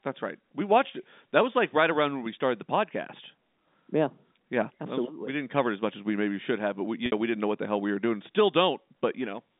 That's right. We watched it. That was like right around when we started the podcast. Yeah. Yeah. was- Absolutely. we didn't cover it as much as we maybe should have, but we, you know, we didn't know what the hell we were doing. Still don't, but you know,